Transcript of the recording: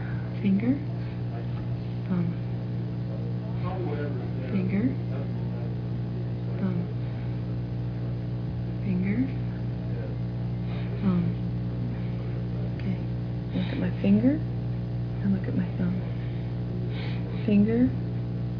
Finger, thumb, finger, thumb, finger, thumb. Okay, look at my finger and look at my thumb. Finger,